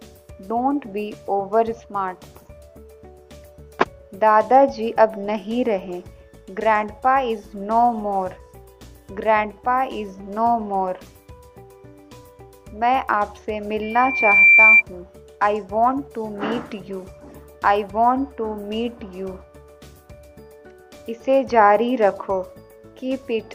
don't be over smart दादाजी अब नहीं रहे grandpa is no more grandpa is no more मैं आपसे मिलना चाहता हूँ I want to meet you I want to meet you इसे जारी रखो कीप इट